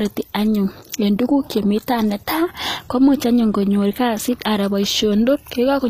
anyun en tuguk Chemi tai netai komuch anyun konyor kasit anan boisionik ye kagonyor